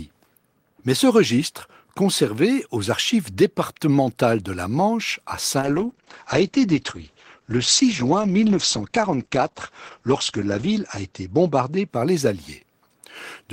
Mais ce registre, conservé aux archives départementales de la Manche à Saint-Lô, a été détruit le 6 juin 1944 lorsque la ville a été bombardée par les Alliés.